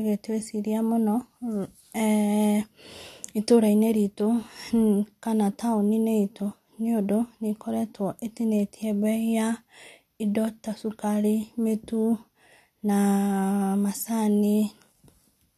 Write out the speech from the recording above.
ĩgĩtũĩciria mũno, eeh itũũra-inĩ ritũ kana taũni-inĩ itũ nĩũndũ nĩkoretwo ĩtinĩtie mbei ya indo ta cukari, mĩtu na macani